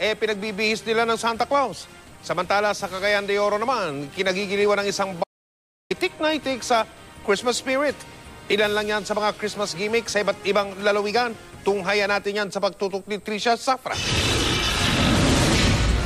eh pinagbibihis nila ng Santa Claus? Samantala sa Cagayan de Oro naman, kinagigiliwan ng isang hitik na hitik sa Christmas spirit. Ilan lang yan sa mga Christmas gimmick sa iba't ibang lalawigan. Tunghaya natin yan sa pagtutok ni Trisha Safra.